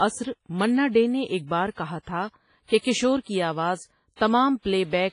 عصر مَنّا ڈے نے ایک بار کہا تھا کہ کشور کی آواز تمام پلے بیک